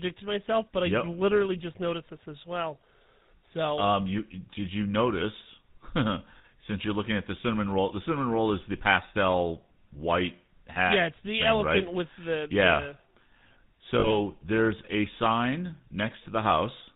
myself, but I yep. literally just noticed this as well. So um, you did you notice since you're looking at the cinnamon roll? The cinnamon roll is the pastel white hat. Yeah, it's the thing, elephant right? with the yeah. The... So there's a sign next to the house.